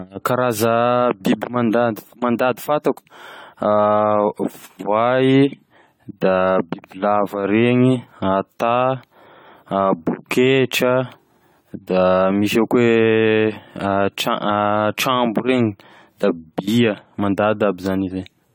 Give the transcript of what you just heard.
Karaza biby mandandy mandady fantako: voay da bibilava regny, anta, a boketra, da misy avao koa e a tramb- trambo reny da bia mandady aby zany izay.